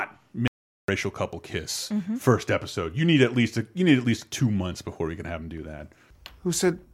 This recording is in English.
make interracial couple kiss mm -hmm. first episode. You need at least a, you need at least two months before we can have them do that. Who said,